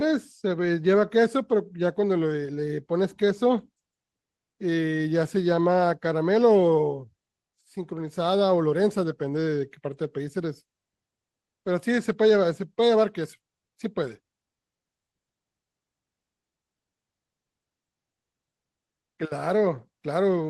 quieres, se ve- lleva queso, pero ya cuando le le pones queso eh, ya se llama caramelo sincronizada o Lorenza, depende de qué parte del país eres. Pero sí, se puede llevar, se puede llevar queso. Sí puede. Claro, claro.